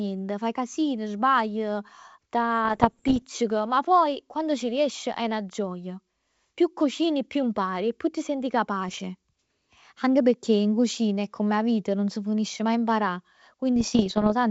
nient, faje casin, sbagl, t'appiccic, ma poi quando c' riesci è 'na gioia. Più cucini e più impari e più ti senti capace. Anche pecchè in cucina è come 'a vita, nun s' finisce maje d' imparà. Quindi sì sono tanti